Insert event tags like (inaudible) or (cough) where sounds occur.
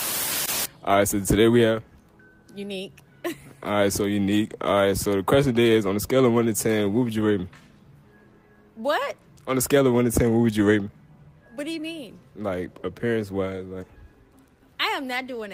All right, so today we have unique. (laughs) all right, so unique. All right, so the question today is on a scale of one to ten, what would you rate me? What? On a scale of one to ten, what would you rate me? What do you mean? Like appearance wise, like. I am not doing